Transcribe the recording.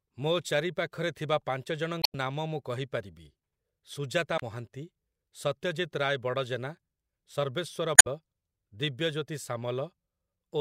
ମୋ ଚାରିପାଖରେ ଥିବା ପାଞ୍ଚ ଜଣଙ୍କ ନାମ ମୁଁ କହିପାରିବି - ସୁଜାତା ମହାନ୍ତି, ସତ୍ୟଜିତ ରାଏ ବଡ଼ଜେନା, ସର୍ବେଶ୍ଵର ଦିବ୍ୟଜୋତି ସାମଲ ଓ